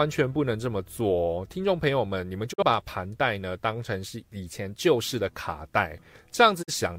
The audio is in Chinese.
完全不能这么做，听众朋友们，你们就把盘带呢当成是以前旧式的卡带。这样子想